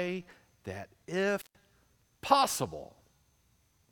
that, if possible,